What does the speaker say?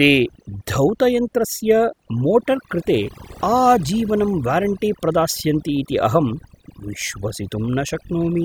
ते धौतयन्त्रस्य मोटर् कृते आजीवनं वारण्टी प्रदास्यन्ति इति अहं विश्वसितुं न शक्नोमि।